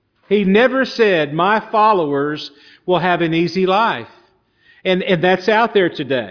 He never said, my followers will have an easy life. And, and that's out there today